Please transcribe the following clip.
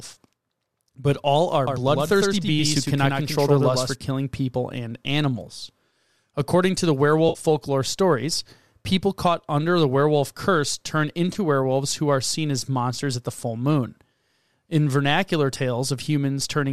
wolf but all are bloodthirsty beasts who cannot control their lust for killing people and animals. According to the werewolf folklore stories, people caught under the werewolf curse turn into werewolves who are seen as monsters at the full moon. In vernacular tales of humans turning